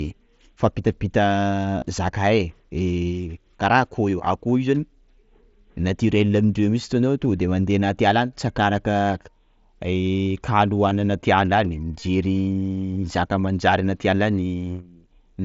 mifampitapita zaka hay, kara akoho io, akoho io zany naturel amindreo mintsy hitanao tonga tode mandeha anaty ala any mitsakaraka kaly hoaniny anaty ala any, mijery zaka manjary anaty ala any;